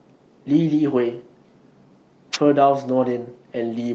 Lee Li Hui Firdaus Nordin and Lee